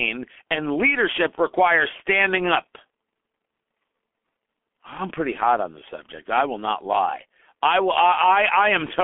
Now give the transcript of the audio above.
and leadership requires standing up. I'm pretty hot on the subject. I will not lie. I will. I, I, I am